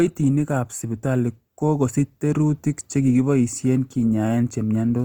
kiboitinik ap sipitali ko kokosich terutik chegipoisyen kinyaaen chemyontoos